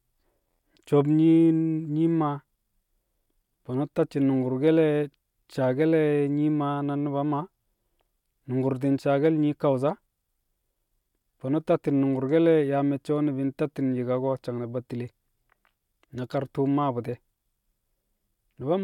nsob nyii nyii Maa. Fo̱no̱ tacci̱ nu̱ngku̱rkẹl saake̱le̱ Nyii Maa na Nu̱ba Maa, nu̱ngku̱rti̱n saake̱l Nyii Kausa. Fo̱no̱ tatti̱n nu̱ngku̱rke̱l yaa me̱cce̱ wu̱ ni̱bi̱ tatti̱n yi̱kako̱ sang ne̱ battile na kar tu̱u̱ maa bu̱ti̱ e̱. Nu̱ba